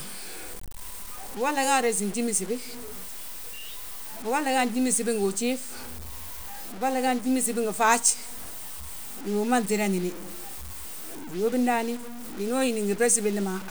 bigolla ga a resi njiminsibi, bigolla ga a njiminsibi ngu ujiif, bigolla ga a njiminsibi ngi faaj. Ngi bigi ma nŧandini, biñóbi ndaani, hinoo hini ngi bresi billi ma,